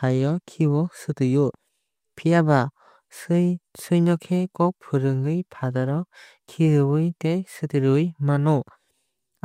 khai o khiui swtuiui. Phiaba sui no kok furungwui fatar o khirui tei swtuirwui mano.